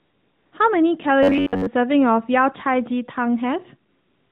how many calories does a serving of Yao Cai Ji Tang have